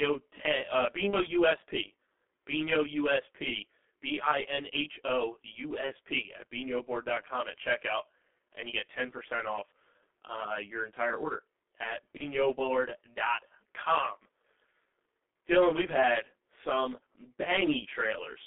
BINO10, uh, BINHOUSP, BINHOUSP, B I N H O U S P at BinhoBoard.com at checkout, and you get 10% off uh, your entire order at BinhoBoard.com. Dylan, we've had some bangy trailers